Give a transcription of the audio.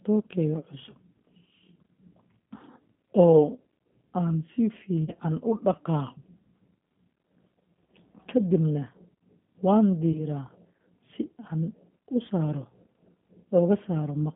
matooke cusub oo aan si fiican u dhaqaa, ka dibna waan diiraa si aan u saaro